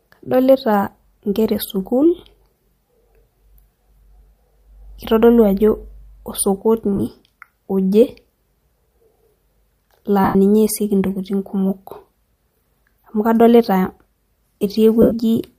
kadolita nkera esukuul, kitodolu ajo osokoni oje, laa ninye neesieki ntokitin kumok amu kadolita etii ewueji